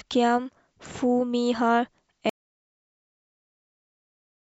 Kiam Foo Mee Har